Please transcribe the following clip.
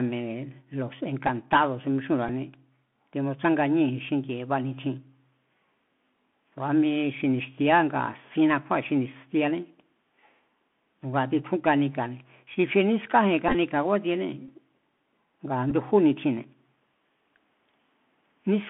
mi̱e̱ne̱ lo̱s e̱nka̱ntádo̱s xi mixúnra̱anée̱, timutsánganíéji̱n xingi̱ji̱n bani̱tjin tu̱a mi xi ni̱xtia ngaa̱ sinna kjúáa̱ xi ni̱xtiané tu̱ngaa̱ titjún kanika̱ne̱. Xi fie nískáji̱n kanika̱ kjúátsienée̱ ngaa̱ ndujú ni̱tjinne̱,